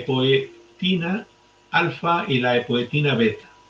epoetina alfa y epoetina beta.